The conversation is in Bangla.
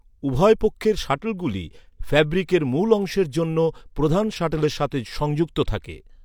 উভয় পক্ষের শাটলগুলি ফ্যাব্রিকের মূল অংশের জন্য প্রধান শাটলের সাথে সংযুক্ত থাকে।